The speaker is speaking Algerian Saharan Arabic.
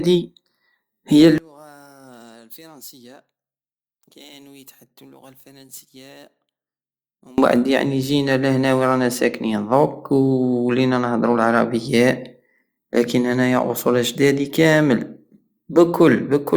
هي اللغة الفرنسية كانو يتدحدتو اللغة الفرنسية ومبعد يعني جينا لهنا وين رانا ساكنين درك وولينا نهدرو العربية لكن اناياواصول اجدادي كامل بكل بكل